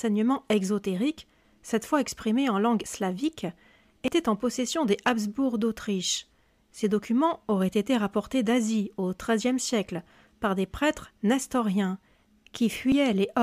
enseignement exotérique, cette fois exprimée en langue slavique, était en possession des Habsbourg d'Autriche. Ces documents auraient été rapportés d'Asie au XIIIe siècle par des prêtres nestoriens qui fuyaient les